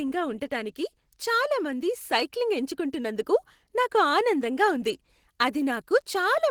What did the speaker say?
ఉండటానికి చాలా మంది సైక్లింగ్ ఎంచుకుంటున్నందుకు నాకు ఆనందంగా ఉంది. అది నాకు చాలా